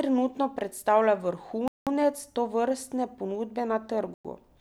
trenutno predstavlja vrhunec tovrstne ponudbe na trgu.